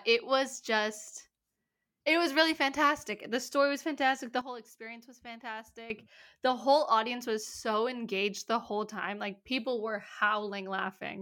it was just it was really fantastic. The story was fantastic. The whole experience was fantastic. The whole audience was so engaged the whole time. Like people were howling laughing.